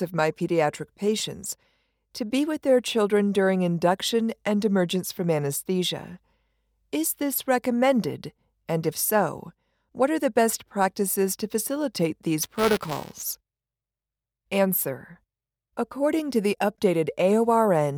of my pediatric patients to be with their children during induction and emergence from anesthesia. Is this recommended? And if so, what are the best practices to facilitate these protocols? Answer According to the updated AORN